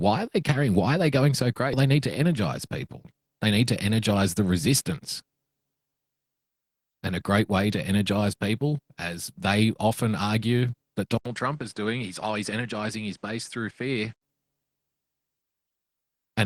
why are they carrying? Why are they going so crazy? they need to energize people. They need to energize the resistance. And a great way to energize people, as they often argue that Donald Trump is doing, he's always oh, energizing his base through fear. And